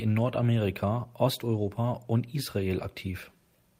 in Nordamerika, Osteuropa und Israel aktiv.